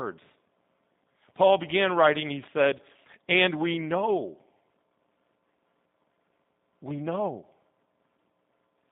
words. Paul began writing, he said, And we know. We know.